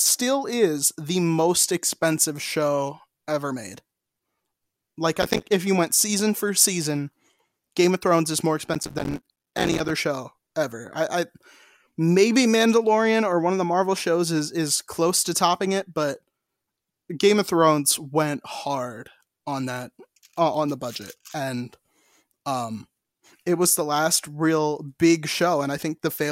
still is the most expensive show ever made. Like I think if you went season for season, Game of Thrones is more expensive than any other show ever. I, I maybe Mandalorian or one of the Marvel shows is is close to topping it, but Game of Thrones went hard on that uh, on the budget and um it was the last real big show and I think the